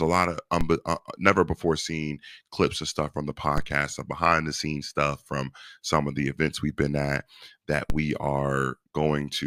a lot of um, uh, never before seen clips and stuff from the podcast, some behind the scenes stuff from some of the events we've been at that we are going